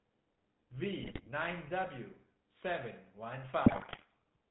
V nine W seven one five